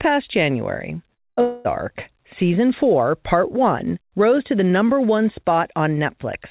past January, Ozark, Season 4, Part 1, rose to the number one spot on Netflix,